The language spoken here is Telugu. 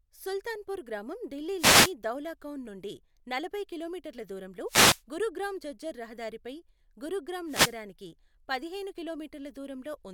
సుల్తాన్పూర్ గ్రామం ఢిల్లీలోని ధౌలాకౌన్ నుండి నలభై కిలోమీటర్ల దూరంలో, గురుగ్రామ్ ఝజ్జర్ రహదారిపై గురుగ్రామ్ నగరానికి పదిహేను కిలోమీటర్ల దూరంలో